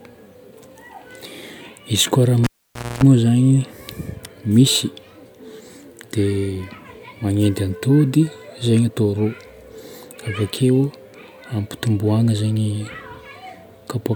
Izy koa raha moa zagny misy, dia manendy antody zay no atao ro. Avakeo ampitomboagna zagny